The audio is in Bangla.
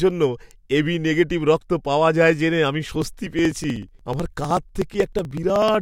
জন্য এবি নেগেটিভ রক্ত পাওয়া যায় জেনে আমি স্বস্তি পেয়েছি। আমার কাঁধ থেকে একটা বিরাট